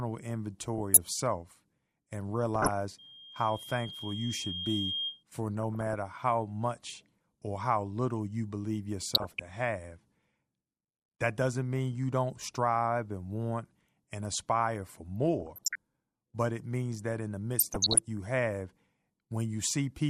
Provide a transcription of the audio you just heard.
inventory of self and realize how thankful you should be for no matter how much or how little you believe yourself to have. That doesn't mean you don't strive and want and aspire for more, but it means that in the midst of what you have, when you see